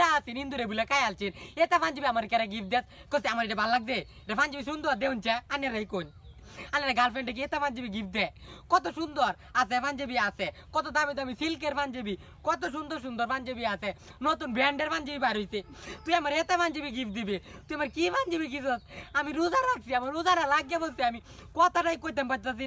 আছে নিন্দুরে বলে কায়ালছেন এটা বান্ধবী আমার কেরা গিফট দেয় কচ্ছে আমার এটা ভালো লাগছে এটা বান্ধবী সুন্দর দেউনছে আনে রাই কোন আরে গার্লফ্রেন্ডে গিয়ে তা পাঞ্জাবি গিফট দেয় কত সুন্দর আছে পাঞ্জাবি আছে কত দামি দামি সিল্কের পাঞ্জাবি কত সুন্দর সুন্দর পাঞ্জাবি আছে নতুন ব্র্যান্ডের পাঞ্জাবি বার হয়েছে তুই আমার এতে পাঞ্জাবি গিফট দিবি তুই আমার কি পাঞ্জাবি গিফট আমি রোজা রাখছি আমার রোজারা লাগিয়ে বলছি আমি কথাটাই কইতাম পারতেছি